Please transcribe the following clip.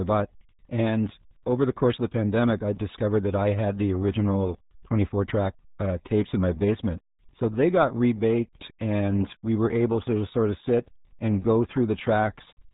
Butt. And over the course of the pandemic, I discovered that I had the original 24 track uh, tapes in my basement. So they got rebaked, and we were able to sort of sit and go through the tracks